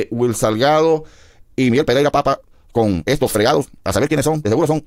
Will Salgado y Miguel Pereira Papa con estos fregados, a saber quiénes son, de seguro son